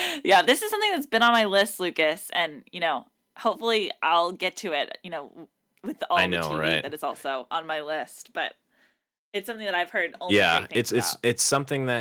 yeah, this is something that's been on my list, Lucas, and you know, hopefully I'll get to it. You know, with all I know, the TV right? that is also on my list, but it's something that I've heard. yeah, it's about. it's it's something that